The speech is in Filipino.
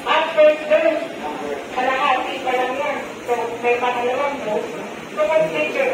At first verse, kalahati pa lang So, may pangalawang verse, so what's nature